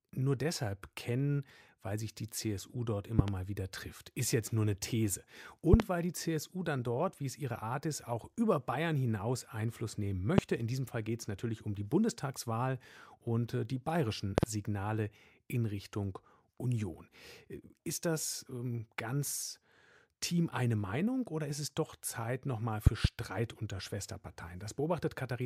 nur deshalb kennen, weil sich die CSU dort immer mal wieder trifft. Ist jetzt nur eine These. Und weil die CSU dann dort, wie es ihre Art ist, auch über Bayern hinaus Einfluss nehmen möchte. In diesem Fall geht es natürlich um die Bundestagswahl und äh, die bayerischen Signale in Richtung Union. Ist das ähm, ganz Team eine Meinung oder ist es doch Zeit nochmal für Streit unter Schwesterparteien? Das beobachtet Katharina